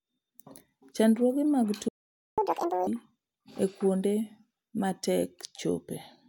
Chandruoge mag tudruok e mbui e kuonde ma tek chope